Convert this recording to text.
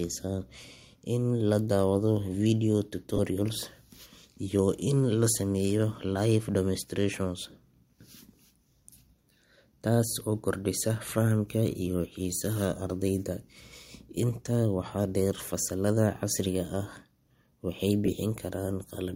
fududeeyaan in la daawado video tutorials iyo in la sameeyo live demonstrations, taas oo kordhisa fahamka iyo xiisaha ardayda. Intaa waxaa dheer, fasalada casriga ah waxay bixin karaan qalabyo